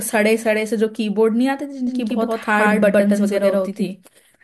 सड़े सड़े से जो कीबोर्ड नहीं आते थे जिनकी बहुत हार्ड बटन्स वगैरह होती थी